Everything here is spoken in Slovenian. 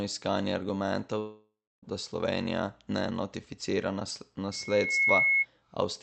iskanje argumentov da Slovenija ne notificira nasledstva